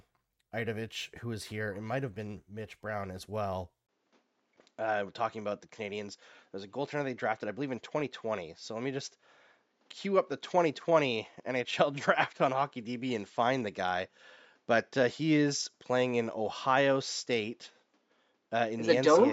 Idovich, who is here. It might have been Mitch Brown as well. Uh, talking about the Canadiens, there's a goaltender they drafted, I believe, in 2020. So let me just queue up the 2020 NHL draft on HockeyDB and find the guy. But uh, he is playing in Ohio State uh, in is the